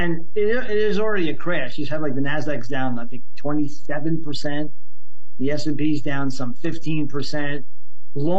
and it, it is already a crash. You have like the Nasdaq's down, I think, 27 percent. The S and P's down some 15 percent.